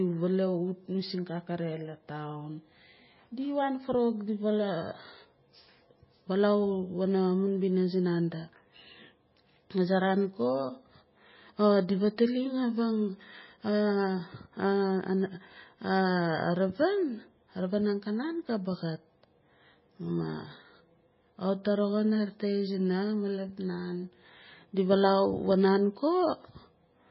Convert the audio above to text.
valau wut mising kere la taun. Di wan varawuk di vala valau wana mun bina sinande. Aza raan ko di vaataling aravin aravin ang ka naan ka baxaat ma xawit a roxin arete zina maluf naan di valaau vaanaan ko